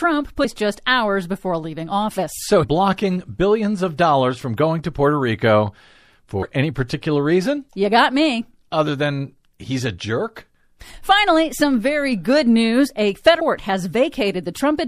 Trump put just hours before leaving office. So blocking billions of dollars from going to Puerto Rico for any particular reason? You got me. Other than he's a jerk? Finally, some very good news. A federal court has vacated the Trump